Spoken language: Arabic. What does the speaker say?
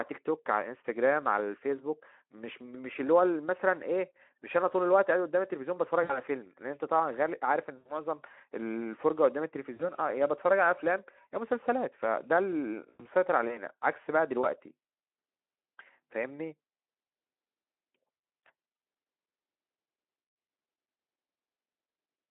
تيك توك على انستجرام على الفيسبوك مش مش اللي هو ال- مثلا ايه مش انا طول الوقت قاعد قدام التلفزيون بتفرج فيلم لان انت طبعا غال- عارف ان معظم الفرجه قدام التلفزيون اه يا بتفرج على افلام يا مسلسلات فده اللي مسيطر علينا عكس بقى دلوقتي فاهمني